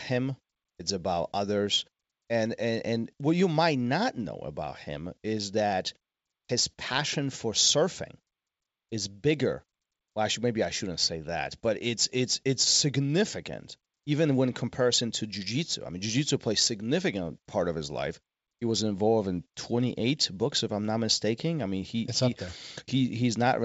him; it's about others. And, and and what you might not know about him is that his passion for surfing is bigger. Well, actually, maybe I shouldn't say that, but it's it's it's significant even when comparison to jujitsu. I mean, jujitsu plays significant part of his life. He was involved in 28 books, if I'm not mistaken. I mean, he he, he, he's not